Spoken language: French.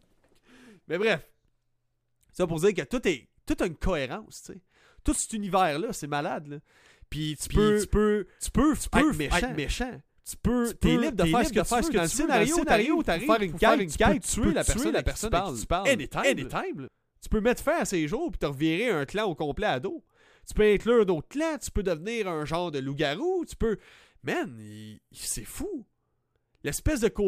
Mais bref, ça pour dire que tout est tout a une cohérence, tu sais. Tout cet univers-là, c'est malade, là. Puis tu peux, tu peux être méchant, tu peux, t'es libre de faire ce que tu veux. Dans le scénario, où tu arrives pour faire une quête, tu peux tuer la personne à qui tu parles. Anytime, Tu peux mettre fin à ces jours puis te revirer un clan au complet à dos. Tu peux inclure d'autres clans, tu peux devenir un genre de loup-garou, tu peux. Man, c'est fou! L'espèce de